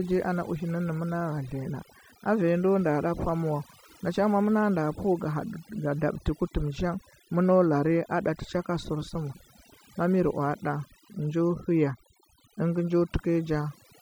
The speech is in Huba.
dai ana whe nɚnnɚ ma a na lɚrale nɚ ya a vai ndo nda ɗa pam wa na cha ngɚ ma mɚ na nda pɚu ga dabtɚ ku tum zamgh mɚno larɚ aɗaticha ka sɚrsum ma mirou ɗa njo hɚya ɚngɚ nɗɚ tɚkɚya nja